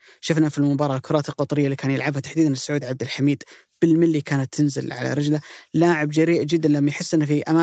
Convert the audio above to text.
شفنا في المباراه الكرات القطريه اللي كان يلعبها تحديدا السعود عبد الحميد بالملي كانت تنزل على رجله لاعب جريء جدا لما يحس انه في امامه